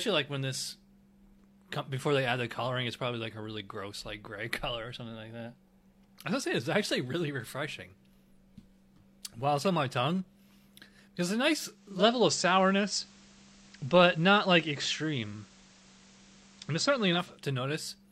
you like when this before they add the coloring, it's probably like a really gross, like gray color or something like that. I was say, it's actually really refreshing. While it's on my tongue, there's a nice level of sourness, but not like extreme. And it's certainly enough to notice.